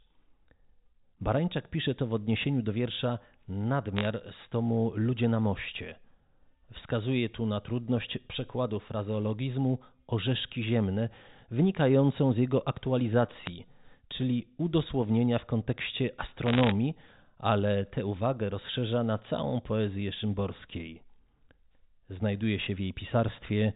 Barańczak pisze to w odniesieniu do wiersza Nadmiar z tomu Ludzie na moście – Wskazuje tu na trudność przekładu frazeologizmu orzeszki ziemne wynikającą z jego aktualizacji, czyli udosłownienia w kontekście astronomii, ale tę uwagę rozszerza na całą poezję szymborskiej. Znajduje się w jej pisarstwie